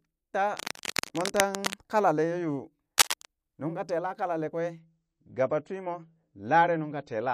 ta montaa kalale ya yoo nunka telaa kalalee kwee gaba twiimo lare nunka tela